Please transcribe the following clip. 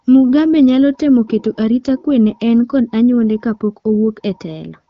Mugabe nyalo temo keto arita kwee ne en kod anyuonde ka pok owuok e telo.